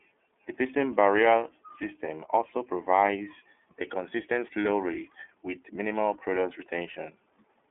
The piston barrier system also provides a consistent flow rate with minimal product retention.